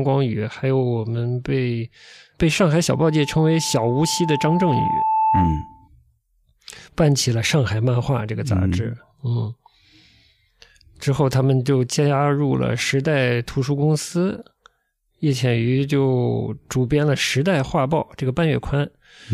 光宇，还有我们被被上海小报界称为“小无锡”的张正宇，嗯，办起了《上海漫画》这个杂志，嗯，之后他们就加入了时代图书公司，叶浅予就主编了《时代画报》这个半月刊，